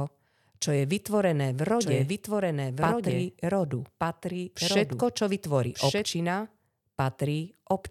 čo je vytvorené v rode, patrí rodu. Všetko, čo vytvorí občina, patrí